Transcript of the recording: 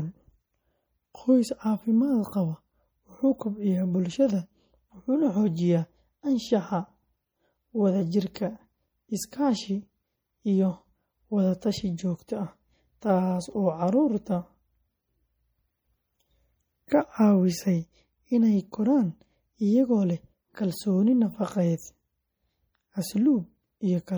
qoys caafimaad qaba wuxuu kobciyaa bulshada, wuxuuna xoojiyaa anshaxa, wadajirka, is-kaashi, iyo wada-tashi joogto ah, taasoo caruurta ka caawisa inay koraan iyagoo leh kalsooni nafeed, asluub, iyo